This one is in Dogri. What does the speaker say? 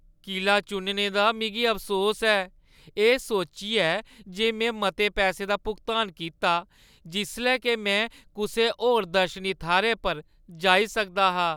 किला चुनने दा मिगी अफसोस ऐ, एह् सोचियै जे में मते पैसै दा भुगतान कीता, जिसलै के में कुसै होर दर्शनी थाह्‌रै पर जाई सकदा हा